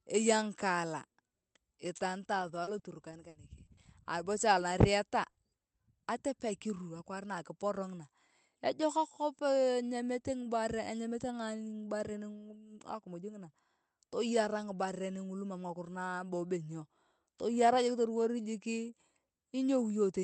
eya ngikala itanitae thua aloturkan kaneke anibocha anariyata atep eikiru akwaar na akiporo ngina ejok akop euyamete ngibarea enyamete nganei ngibaren ngulu akimuj ngina toyara ngiburea ngulu mam nabo ngakiro be nyooo toyana jik toruwor jik inyou iyong